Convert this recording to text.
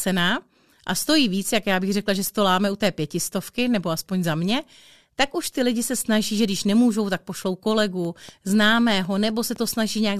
placená, a stojí víc, jak já bych řekla, že to láme u té pětistovky, nebo aspoň za mě, tak už ty lidi se snaží, že když nemůžou, tak pošlou kolegu, známého, nebo se to snaží nějak